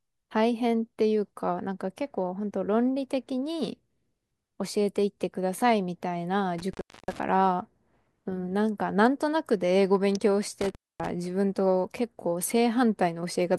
大変っていうか、なんか結構本当論理的に教えていってくださいみたいなら、うん、なんかなんとなくで英語勉強して自分と結構正反対の教え方